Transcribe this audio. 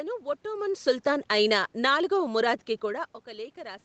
Ottoman సుల్తాన్ అయిన నాలుగవ మురాద్కి కూడా ఒక లేఖ